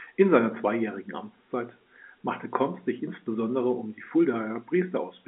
In seiner zweijährigen Amtszeit machte Komp sich insbesondere um die Fuldaer Priesterausbildung